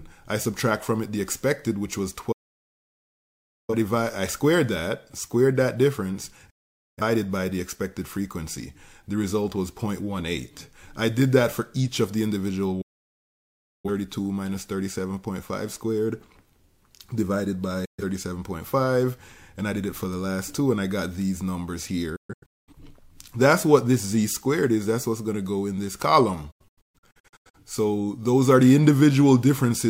I subtract from it the expected, which was divide, I squared that, squared that difference, divided by the expected frequency. The result was 0.18. I did that for each of the individual 32 minus 37.5 squared divided by 37.5 and I did it for the last two, and I got these numbers here. That's what this z squared is. That's what's going to go in this column. So those are the individual differences